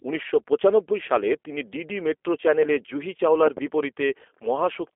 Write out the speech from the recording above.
উনিশশো পঁচানব্বই সালে তিনি ডিডি মেট্রো চ্যানেলে জুহি চাওলার বিপরীতে ‘মহাশক্তি’